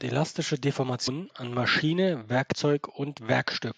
elastische Deformationen an Maschine, Werkzeug und Werkstück.